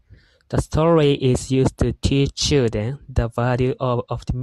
The story is used to teach children the value of optimism